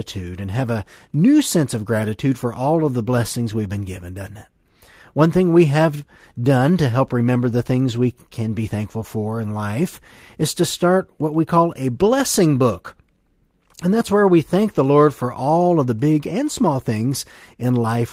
attitude and have a new sense of gratitude for all of the blessings we've been given, doesn't it? One thing we have done to help remember the things we can be thankful for in life is to start what we call a blessing book. And that's where we thank the Lord for all of the big and small things in life